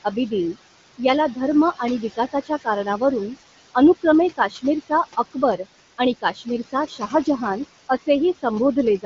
अबिदिन याला धर्म आणि विकासाच्या कारणावरून अनुक्रमे काश्मिरचा अकबर आणि काश्मिरचा शाहजहान असेही संबोधले